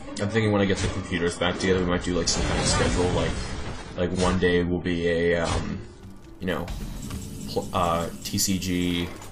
I'm thinking when I get the computers back together, we might do like some kind of schedule, like like one day will be a um, you know uh, TCG